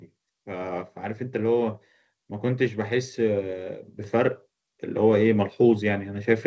ف... فعارف انت اللي هو ما كنتش بحس آه، بفرق اللي هو ايه ملحوظ يعني انا شايف ان